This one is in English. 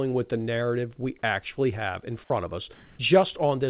with the narrative we actually have in front of us just on this